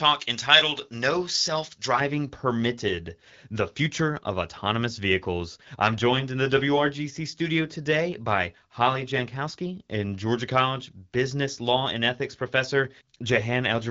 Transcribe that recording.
Talk entitled No Self Driving Permitted The Future of Autonomous Vehicles. I'm joined in the WRGC studio today by Halle Jankowski and Georgia College Business Law and Ethics Professor Jehan